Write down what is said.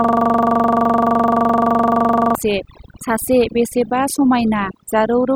सोनावनिफ्राय लोगोसे सासे बेसेबा समाइना जारौरौ